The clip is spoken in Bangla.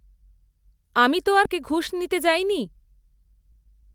আমি তো আর থেকে ঘুষ নিতে যাইনি।